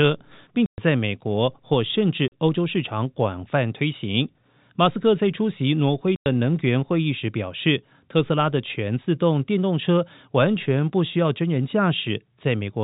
车，并在美国或甚至欧洲市场广泛推行。马斯克在出席挪威的能源会议时表示，特斯拉的全自动电动车完全不需要真人驾驶，在美国